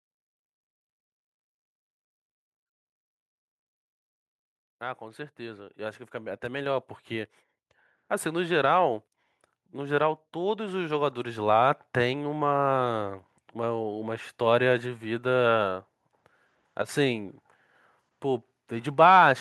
Ah, com certeza. Eu acho que fica até melhor, porque, assim, no geral, no geral, todos os jogadores lá têm uma, uma, uma história de vida, assim, pô, veio de baixo